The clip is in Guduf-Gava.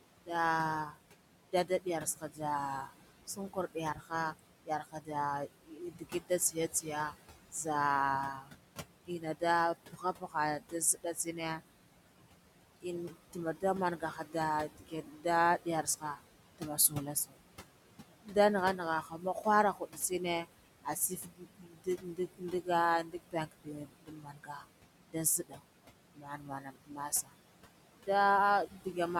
Nda da ndiyar ha tsaka da nsun kwar diyarha yarha da digidda tseya tseya zaa, inna da punha puha nda nzidda enne in tumma de manga hada digid nda diyar tsaka tumun salla sal, nda nagha nagha amma khura hudde tsene ah tsef ndig ndig ndiga ndag panke den manga, nda nzidde mana mana massah nda digi